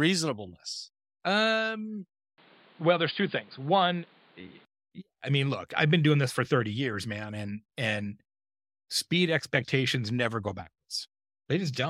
unreasonableness? Um, well, there's two things. One, I mean, look, I've been doing this for 30 years, man, and and speed expectations never go backwards. They just don't.